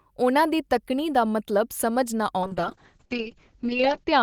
ਉਹਨਾਂ ਦੀ ਤੱਕਣੀ ਦਾ ਮਤਲਬ ਸਮਝ ਨਾ ਆਉਂਦਾ, ਤੇ ਮੇਰਾ ਧਿਆਨ